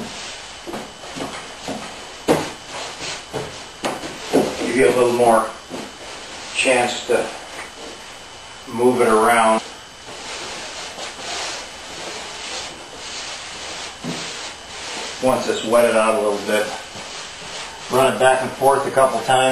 Give you a little more chance to move it around. Once it's wetted out a little bit, run it back and forth a couple times.